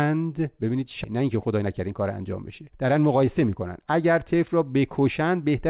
ببینید نه اینکه خدای نکرده این کار انجام بشه درن مقایسه میکنن اگر تف را بکشند بهتر